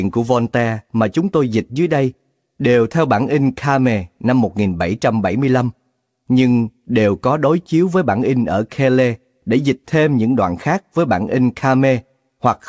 của Voltaire mà chúng tôi dịch dưới đây đều theo bản in Kame năm 1775, nhưng đều có đối chiếu với bản in ở Kele để dịch thêm những đoạn khác với bản in Kame hoặc